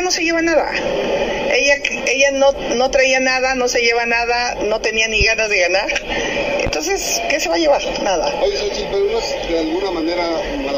no se lleva nada. Ella, ella no, no traía nada, no se lleva nada, no tenía ni ganas de ganar. Entonces, ¿qué se va a llevar? Nada. Oye, Sachi, pero no es de alguna manera